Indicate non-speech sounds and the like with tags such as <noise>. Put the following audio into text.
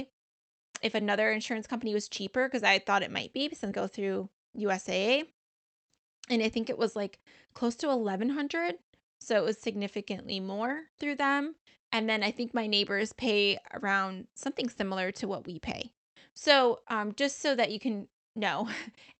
if another insurance company was cheaper because I thought it might be since go through USAA. And I think it was like close to 1100 so it was significantly more through them. And then I think my neighbors pay around something similar to what we pay. So um, just so that you can know, <laughs>